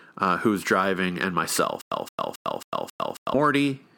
uh, who was driving, and myself. Morty